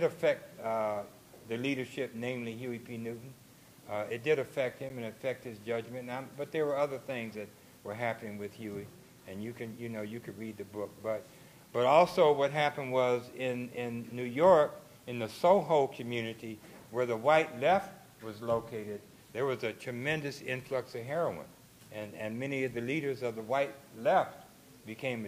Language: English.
affect uh, the leadership, namely Huey P. Newton. Uh, it did affect him and affect his judgment, but there were other things that what happened with Huey, and you can, you know, you could read the book. But, but also what happened was in, in New York, in the Soho community, where the white left was located, there was a tremendous influx of heroin. And, and many of the leaders of the white left became